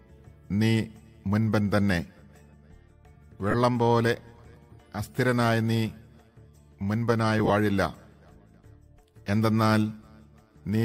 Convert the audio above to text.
നീ മുൻപൻ തന്നെ വെള്ളം പോലെ അസ്ഥിരനായ നീ മുൻപനായി വാഴില്ല എന്തെന്നാൽ നീ